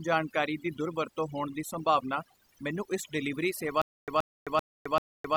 ਜਾਣਕਾਰੀ ਦੀ ਦੁਰਵਰਤੋਂ ਹੋਣ ਦੀ ਸੰਭਾਵਨਾ ਮੈਨੂੰ ਇਸ ਡਿਲੀਵਰੀ ਸੇਵਾ ਹੈ।